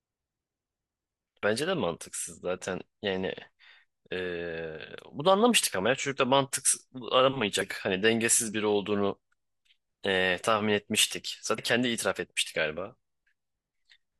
bence de mantıksız zaten. Yani eee, bunu anlamıştık ama ya çocukta mantık aramayacaktık. Hani dengesiz biri olduğunu eee, tahmin etmiştik. Zaten kendi itiraf etmişti galiba.